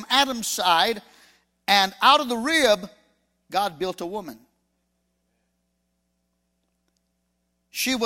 Adam's side, and out of the rib, God built a woman. She